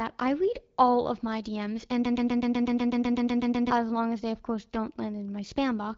that I read all of my DMs and as long as they, of course, don't land in my spam box.